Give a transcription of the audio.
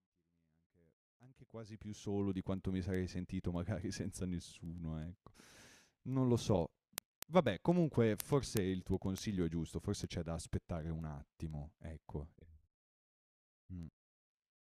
sentirmi anche, anche quasi più solo di quanto mi sarei sentito magari senza nessuno, ecco. Non lo so. Vabbè, comunque forse il tuo consiglio è giusto, forse c'è da aspettare un attimo, ecco. Mm.